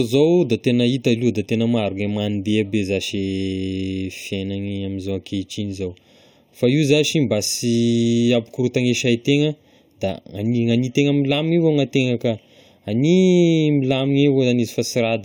zao da tegna hita aloha da tegna maro gne mandeha be zashy fiainany amizao ankehitriny izao, fa io zashy mba sy hampikoratany e saitegna da ny hania tegna milamigna avao ny an-tegna ka, hania milamina avao zagny izay fa sy raha da